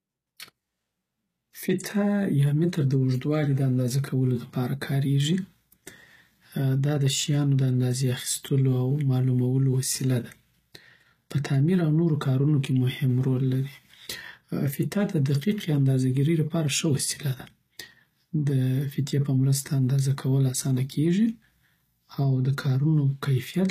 فیتې یا متر د اوږدوالي د اندازه کولو د پاره کارېږي. دا د شیانو د اندازی اخیستلو او معلومولو وسیله ده. په تعمیر او نورو کارونو کې مهم ورل لری. فیته د دقیقې اندازه ګیری لپاره ښه وسیله ده. د فیتی په مرسته اندازه کول اسانه کېږي او د کارونو کیفیت